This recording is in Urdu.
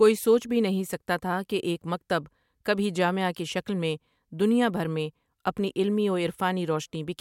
کوئی سوچ بھی نہیں سکتا تھا کہ ایک مکتب کبھی جامعہ کی شکل میں دنیا بھر میں اپنی علمی وعرفانی روشنی